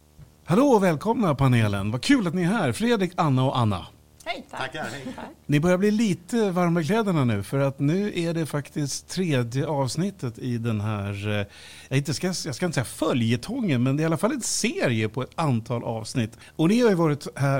Hallå och välkomna panelen, vad kul att ni är här, Fredrik, Anna och Anna. Hej, tack. Tackar, hej. Ni börjar bli lite varma i kläderna nu för att nu är det faktiskt tredje avsnittet i den här, eh, jag, inte ska, jag ska inte säga följetongen, men det är i alla fall en serie på ett antal avsnitt. Och ni har ju varit här